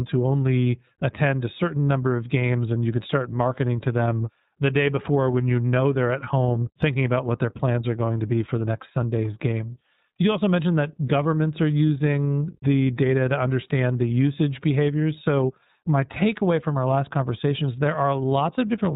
who only attend a certain number of games and you could start marketing to them the day before when you know they're at home thinking about what their plans are going to be for the next Sunday's game. You also mentioned that governments are using the data to understand the usage behaviors. So, my takeaway from our last conversations there are lots of different